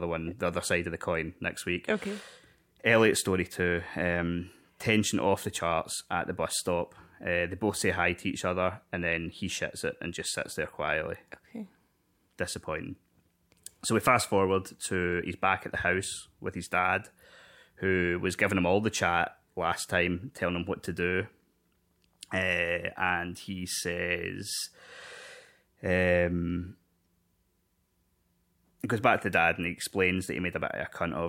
one, the other side of the coin next week. Okay. Elliot story two. Um, tension off the charts at the bus stop. Uh, they both say hi to each other, and then he shits it and just sits there quietly. Okay. Disappointing. So we fast forward to he's back at the house with his dad, who was giving him all the chat last time, telling him what to do. Uh, and he says, um, he goes back to dad and he explains that he made a bit of a cunt of